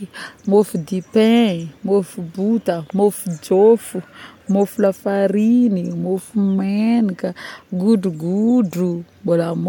môfo dipain, môfo bota, môfo jôfo ,môfo lafarigny, môfo megnaka, godrogodro mbol